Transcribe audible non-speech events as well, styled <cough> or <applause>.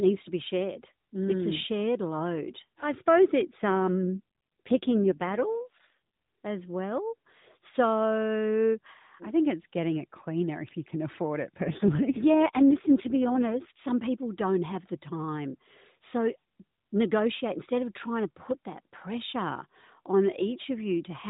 needs to be shared. Mm. It's a mm. shared load. I suppose it's um, picking your battles as well. So I think it's getting it cleaner if you can afford it personally. <laughs> Yeah, and listen, to be honest, some people don't have the time. So negotiate instead of trying to put that pressure on each of you to